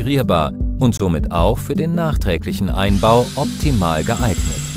integrierbar und somit auch für den nachträglichen Einbau optimal geeignet.